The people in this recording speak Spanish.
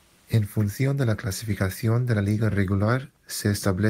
En función de la clasificación de la liga regular se establecen